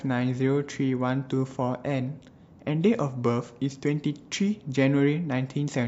nine Zero three one two four N and Date of birth IS twenty three January nineteen seventy